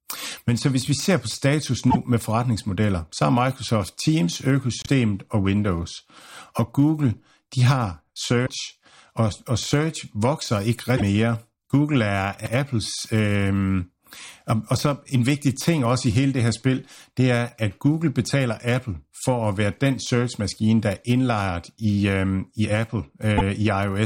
Men så hvis vi ser på status nu med forretningsmodeller, så er Microsoft Teams, økosystemet og Windows. Og Google, de har Search, og, og Search vokser ikke mere. Google er, er Apples øh, og så en vigtig ting også i hele det her spil, det er, at Google betaler Apple for at være den search-maskine, der er indlejret i, øh, i Apple, øh, i